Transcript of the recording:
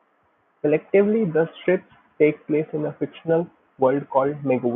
Collectively, the strips take place in a fictional world called Megoville.